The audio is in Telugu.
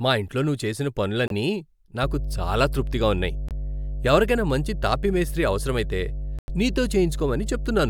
మా ఇంట్లో నువ్వు చేసిన పనులన్నీ నాకు చాలా తృప్తిగా ఉన్నాయి. ఎవరికైనా మంచి తాపీ మేస్త్రీ అవసరమైతే, నీతో చేయించుకోమని చెప్తున్నాను.